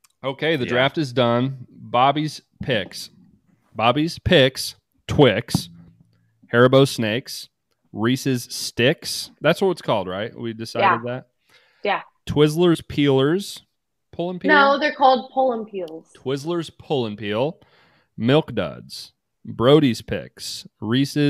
Okay, the yeah. draft is done. Bobby's picks. Bobby's picks, Twix, Haribo snakes, Reese's sticks. That's what it's called, right? We decided yeah. that. Yeah. Twizzlers peelers. Pull and peel. No, they're called pull and peels. Twizzlers pull and peel. Milk duds. Brody's picks. Reese's